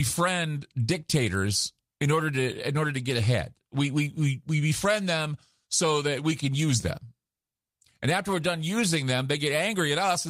befriend dictators in order to in order to get ahead. We we we, we befriend them so that we can use them. And after we're done using them, they get angry at us and